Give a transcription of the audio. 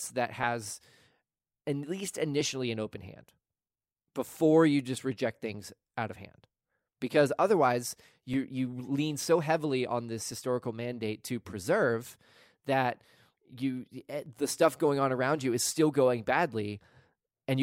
that has at least initially an open hand before you just reject things out of hand because otherwise you you lean so heavily on this historical mandate to preserve that you eh, the stuff going on around you is still going badly and